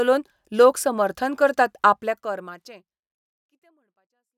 चलोवन लोक समर्थन करतात आपल्या कर्माचें. कितें म्हणपाचें असल्यांक!